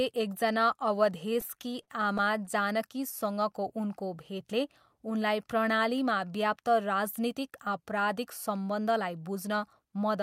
एकजना अवधेशकी आमा जानकीसँगको उनको भेटले उनलाई प्रणालीमा व्याप्त राजनीतिक आपराधिक सम्बन्धलाई बुझ्न मद्दत